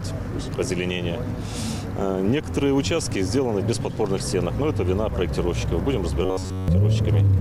озеленение. Э, некоторые участки сделаны без подпорных стенок, но это вина проектировщиков. Будем разбираться с проектировщиками.